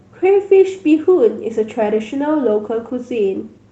crayfish beehoon is a traditional local cuisine